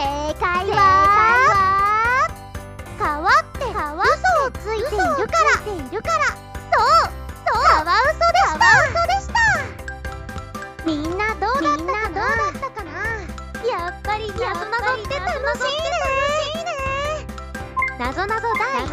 な